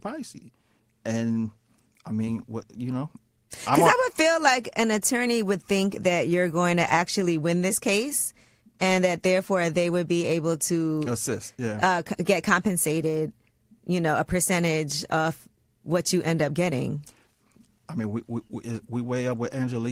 pricey, and I mean, what you know, because I would feel like an attorney would think that you're going to actually win this case, and that therefore they would be able to assist, yeah, uh, get compensated, you know, a percentage of what you end up getting. I mean, we we we way up with Angela